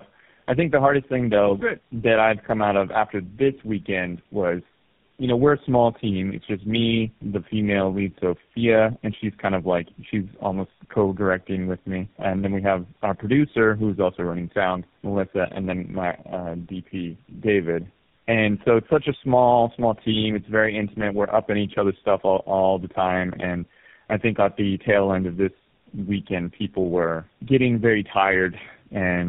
I think the hardest thing though that I've come out of after this weekend was you know, we're a small team. It's just me, the female lead, Sophia, and she's kind of like, she's almost co directing with me. And then we have our producer, who's also running sound, Melissa, and then my uh, DP, David. And so it's such a small, small team. It's very intimate. We're up in each other's stuff all, all the time. And I think at the tail end of this weekend, people were getting very tired and